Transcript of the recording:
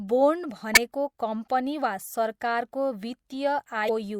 bond भनेको company वा सरकारको वित्तीय आइओयू